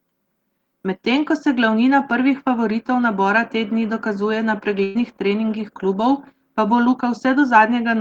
Medtem ko se glavnina prvih favoritov nabora te dni dokazuje na preglednih treningih klubov, pa bo Luka vse do zadnjega